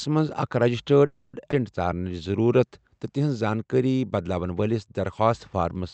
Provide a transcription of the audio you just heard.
منز اكھ registered agent ژارنِچ ضرورت تہٕ تہنز زانكٲری بدلاون وٲلِس درخواست فارمس